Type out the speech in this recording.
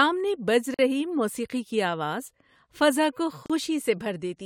سامنے بج رہی موسیقی کی آواز فضا کو خوشی سے بھر دیتی